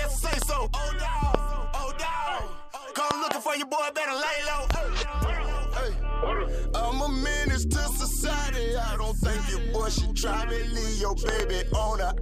your boy better lay low. Hey. I'm a menace to society. I don't think your boy should try to Leave your baby on a